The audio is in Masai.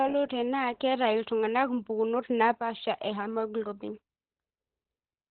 tenaa ketaa oltungani mpukunot napasha e hemoglobin.